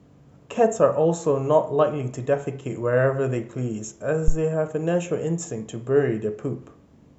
cats are also not likely to defecate wherever they please as they have a natural instinct to bury their poop